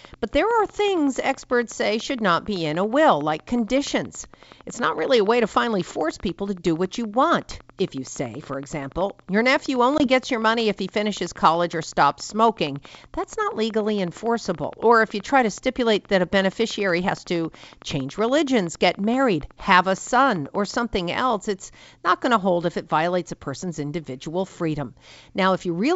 But there are things experts say should not be in a will, like conditions. It's not really a way to finally force people to do what you want if you say, for example, your nephew only gets your money if he finishes college or stops smoking, that's not legally enforceable. Or if you try to stipulate that a beneficiary has to change religions, get married, have a son, or something else, it's not going to hold if it violates a person's individual freedom. Now, if you really